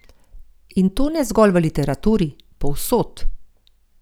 In to ne zgolj v literaturi, povsod.